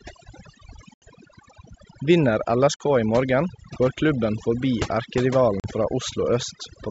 Vinner LSK i morgen, går klubben forbi erkerivalen fra Oslo øst på